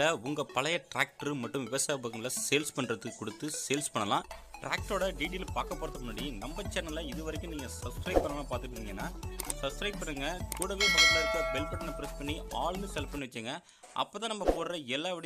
உங்கள் பழைய டிராக்டர் மற்றும் விவசாய பகங்களை சேல்ஸ் பண்ணுறதுக்கு கொடுத்து சேல்ஸ் பண்ணலாம் டிராக்டரோட டீட்டெயில் பார்க்க போகிறதுக்கு முன்னாடி நம்ம சேனலில் இது வரைக்கும் நீங்கள் சப்ஸ்கிரைப் பண்ணலாம் பார்த்துருக்கீங்கன்னா சப்ஸ்கிரைப் பண்ணுங்கள் கூடவே பக்கத்தில் இருக்க பெல் பட்டனை ப்ரெஸ் பண்ணி ஆல்னு செலக்ட் பண்ணி வச்சுங்க அப்போ தான் நம்ம போடுற எல்லா